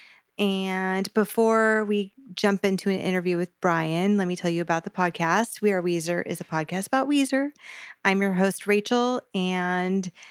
And before we jump into an interview with Brian, let me tell you about the podcast. We Are Weezer is a podcast about Weezer. I'm your host, Rachel, and